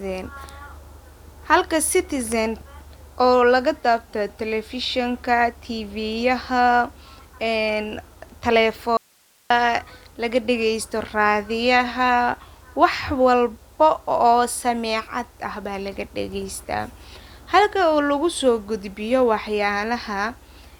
Halka citizen oo laga dawdo telefishenyaha, tvyaha telefonaha laga dhageysto radiyaha wax walbo oo samecad ah ba laga dhageysta. Halka oo logu so gudbiyo wax yalaha